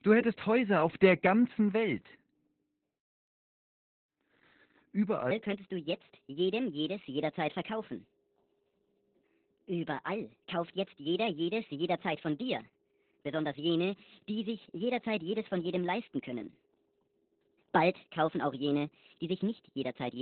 Du hättest Häuser auf der ganzen Welt. Überall könntest du jetzt jedem, jedes, jederzeit verkaufen. Überall kauft jetzt jeder, jedes, jederzeit von dir besonders jene, die sich jederzeit jedes von jedem leisten können. Bald kaufen auch jene, die sich nicht jederzeit